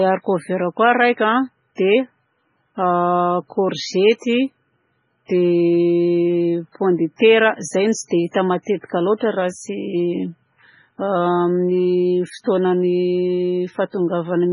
i haricot vert koa raika a, dia a kaorizety, dia pomme de terre. Izay no tsy dia hita matetika loatra raha tsy a amin'ny fotoanan'ny fahatongavan'igny